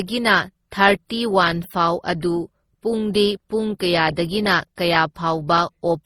ꯋꯥꯟꯗꯒꯤꯅ thirty ꯋꯥꯟꯐꯥꯎ ꯑꯗꯨ ꯄꯨꯡꯗꯤ ꯄꯨꯡ ꯀꯌꯥꯗꯒꯤꯅ ꯀꯌꯥ ꯐꯥꯎꯕ ꯑꯣꯄꯟ